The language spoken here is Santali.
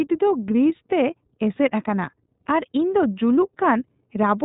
ᱫᱚ ᱜᱨᱤᱡᱽ ᱛᱮ ᱮᱥᱮᱫ ᱟᱠᱟᱱᱟ ᱟᱨ ᱤᱧ ᱫᱚ ᱡᱩᱞᱩᱜ ᱠᱟᱱ ᱨᱟᱵᱚᱴ